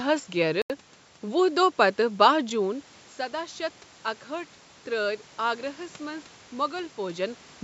آگراہس گیرٕ وُہ دوہہِ پتہٕ باہ جون سداہ شیتھ اکٕہأٹھ تر٘ٲوِ آگرہس منز مو٘غل فوجن